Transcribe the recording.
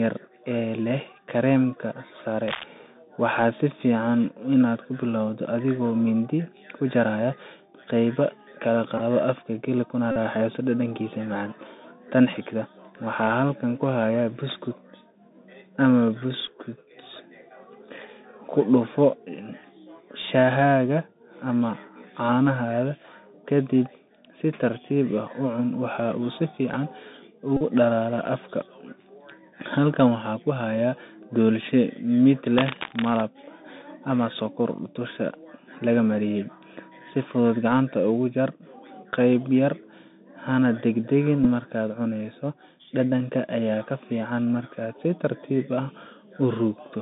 yar ee leh kareemka sare waxa fiican inaad ku bilowdo adigoo mindi yar ka jaraya. Qayb yar ka qaado, afka geli, kuna raaxayso dhadhankiisa macaan. Tan xigta, waxaan halkan ku hayaa buskud ama biscuit. Ku dhufo shaahaaga ama caanaha, kadib si tartiib ah u cun waxa uu si fiican ugu dhalaalaa afka. Halkan waxaan ku hayaa doolshe midka leh malab ama sokor dusha laga mariyay. Si fudud gacanta uga jar qayb yar, hana degdegin markaad cuneyso dhadhanka ayaa ka fiican markaad si tartiib ah u ruugto.